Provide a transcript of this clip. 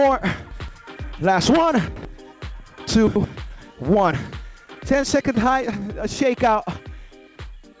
more. Last one, two, one. 10 second high uh, shake out.